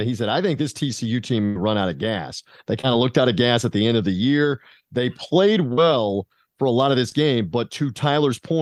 He said, "I think this TCU team may run out of gas. They kind of looked out of gas at the end of the year. They played well." for a lot of this game. But to Tyler's point,